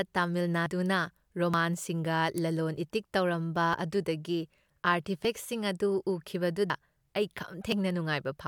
ꯇꯥꯃꯤꯜ ꯅꯥꯗꯨꯅ ꯔꯣꯃꯥꯟꯁꯤꯡꯒ ꯂꯂꯣꯟ ꯏꯇꯤꯛ ꯇꯧꯔꯝꯕ ꯑꯗꯨꯗꯒꯤ ꯑꯥꯔꯇꯤꯐꯦꯛꯁꯤꯡ ꯑꯗꯨ ꯎꯈꯤꯕꯗꯨꯗ ꯑꯩ ꯈꯝ ꯊꯦꯡꯅ ꯅꯨꯡꯉꯥꯏꯕ